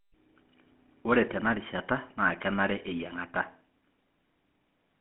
ore tena rishata na kenare eyiangata.